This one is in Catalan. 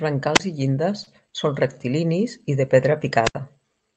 brancals i llindes són rectilinis i de pedra picada.